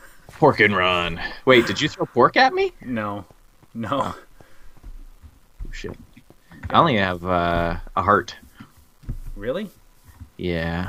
pork and run. Wait, did you throw pork at me? No, no. Oh. oh. shit. I only have uh, a heart. Really? Yeah.